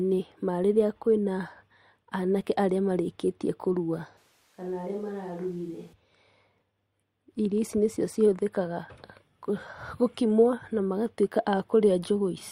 ma rĩrĩa kwĩna anake arĩa marĩkĩtie kũrua, kana arĩa mararuire, irio ici nĩcio cihũthĩkaga kũ gũkimwo na magatuĩka a kũrĩa njũgũ ici.